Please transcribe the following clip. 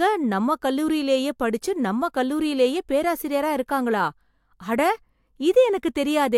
நம்ம கல்லூரிலேயே படிச்சு நம்ம கல்லூரிலேயே பேராசிரியரா இருக்காங்களா, அட இது எனக்குத் தெரியாதே!